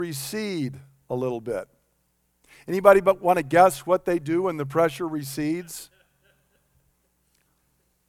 recede a little bit. Anybody but want to guess what they do when the pressure recedes?